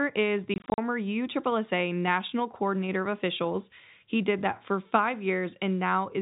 is the former USSSA National Coordinator of Officials. He did that for five years and now is